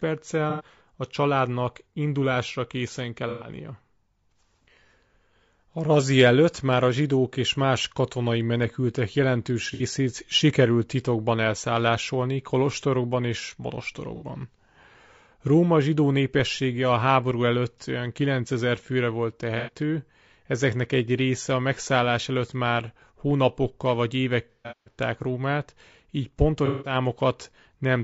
perccel a családnak indulásra készen kell állnia. A razi előtt már a zsidók és más katonai menekültek jelentős részét sikerült titokban elszállásolni kolostorokban és monostorokban. Róma zsidó népessége a háború előtt olyan 9000 főre volt tehető, ezeknek egy része a megszállás előtt már hónapokkal vagy évekkel elhagyták Rómát, így pontos számokat nem